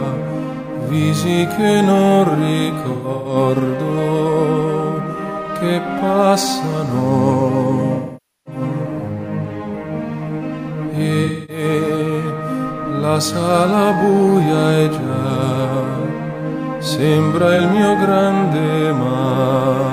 visi che non ricordo, che passano. E la sala buia è già, sembra il mio grande mare,